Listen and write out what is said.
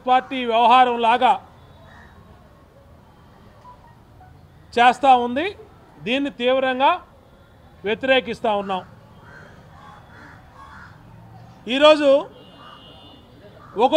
party వ్యవహారం లాగా చేస్తూ ఉంది దీన్ని తీవ్రంగా వ్యతిరేకిస్తూ ఉన్నాం ఈరోజు